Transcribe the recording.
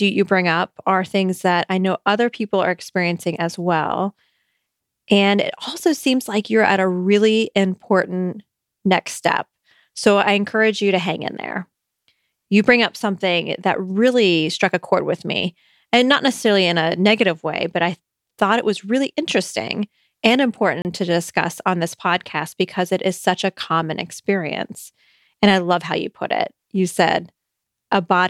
you, you bring up are things that I know other people are experiencing as well. And it also seems like you're at a really important next step. So I encourage you to hang in there. You bring up something that really struck a chord with me, and not necessarily in a negative way, but I thought it was really interesting and important to discuss on this podcast because it is such a common experience. And I love how you put it. You said a body